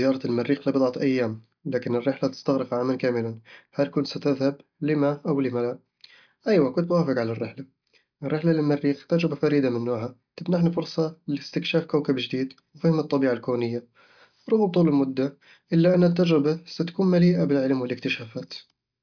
زيارة المريخ لبضعة أيام، لكن الرحلة تستغرق عامًا كاملًا، هل كنت ستذهب؟ لِمَ أو لِمَ لا؟ ايوه، كنت بوافق على الرحلة الرحلة للمريخ تجربة فريدة من نوعها وتمنحني فرصة لاستكشاف كوكب جديد وفهم الطبيعة الكونية رغم طول المدة، إلا أن التجربة ستكون مليئة بالعلم والاكتشافات